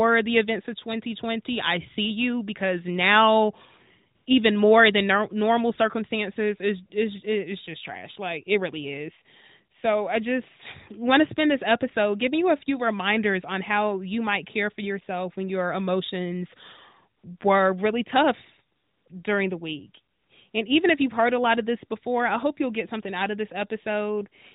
the events of 2020, I see you because now even more than no- normal circumstances is is it's just trash. Like it really is. So I just want to spend this episode giving you a few reminders on how you might care for yourself when your emotions were really tough during the week. And even if you've heard a lot of this before, I hope you'll get something out of this episode,